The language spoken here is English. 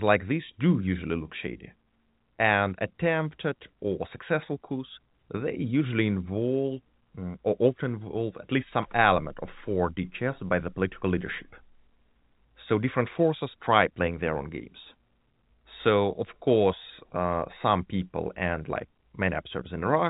like this do usually look shady. And attempted or successful coups, they usually involve Mm, or often involve at least some element of 4D chess by the political leadership. So different forces try playing their own games. So of course, uh, some people and like many observers in Russia